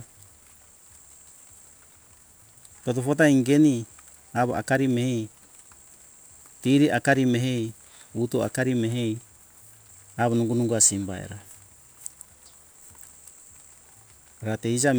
toto fota ingeni awo akari mihei tiri akari mehei uto akari mehei awo nongo - nongo asimba era rate eiza